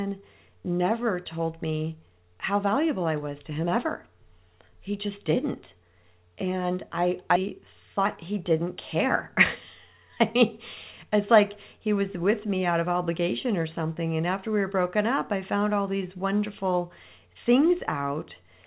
never told me how valuable I was to him ever. He just didn't. And I I literally thought he didn't care. I mean, it's like he was with me out of obligation or something. And after we were broken up, I found all these wonderful things out